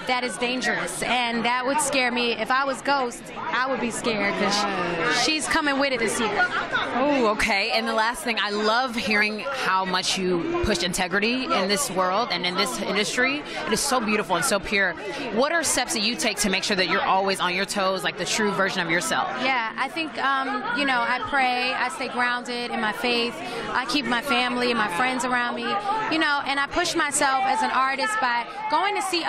that is dangerous, and that would scare me. If I was Ghost, I would be scared because she, she's coming with it this year. Oh, okay. And the last thing, I love hearing how much you push integrity in this world and in this industry. It is so beautiful and so pure. What are steps that you take to make make sure that you're always on your toes, like the true version of yourself? Yeah, I think, um, you know, I pray, I stay grounded in my faith, I keep my family and my friends around me, you know, and I push myself as an artist by going to see